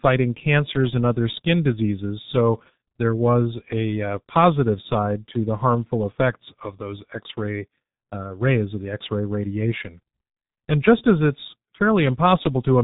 fighting cancers and other skin diseases. So there was a uh, positive side to the harmful effects of those X ray uh, rays of the X ray radiation. And just as it's fairly impossible to